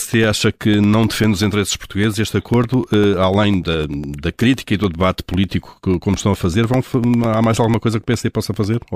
acha que não defende os interesses portugueses este acordo, eh, além da, da crítica e do debate político que, como estão a fazer, vão, há mais alguma coisa que o PST possa fazer ou